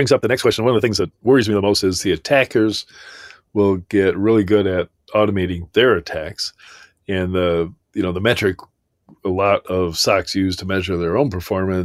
brings up the next question. One of the things that worries me the most is the attackers will get really good at automating their attacks, and the you know the metric a lot of SOCs use to measure their own performance